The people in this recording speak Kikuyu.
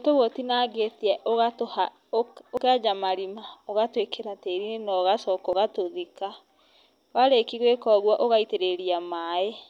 tũu ũtinangĩtie ũkenja marima ũgatwĩkĩra tĩĩri-inĩ na ũgacoka ũgatũthika. Warĩkia gwĩka ũguo, ũgaitĩrĩria maĩ